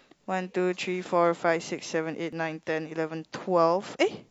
one two three four five six seven eight nine ten eleven twelve eh